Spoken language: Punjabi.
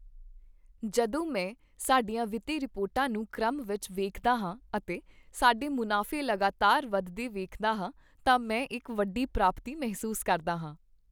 ਜਦੋਂ ਮੈਂ ਸਾਡੀਆਂ ਵਿੱਤੀ ਰਿਪੋਰਟਾਂ ਨੂੰ ਕ੍ਰਮ ਵਿੱਚ ਵੇਖਦਾ ਹਾਂ ਅਤੇ ਸਾਡੇ ਮੁਨਾਫ਼ੇ ਲਗਾਤਾਰ ਵੱਧਦੇ ਵੇਖਦਾ ਹਾਂ ਤਾਂ ਮੈਂ ਇਕ ਵੱਡੀ ਪ੍ਰਾਪਤੀ ਮਹਿਸੂਸ ਕਰਦਾ ਹਾਂ।